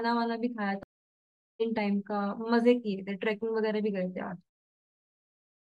वाना भी खाया तीन टाइम का मजे किए थे ट्रैकिंग वगैरह भी गए थे आस पास पर वो ऑफ